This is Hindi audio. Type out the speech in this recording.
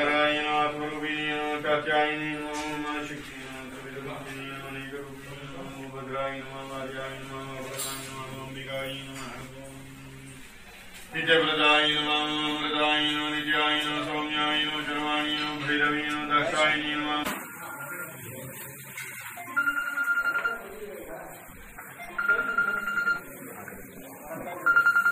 Nityayino, Somyayino, Jarvayino, Bhairavino, Dakshayino,